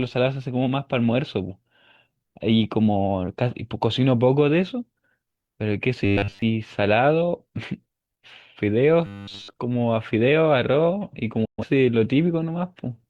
los salados se hace como más para almuerzo, Y como casi, po- cocino poco de eso, pero qué sé yo, así salado, fideos, como a fideos, arroz y como ese lo típico nomás, pues.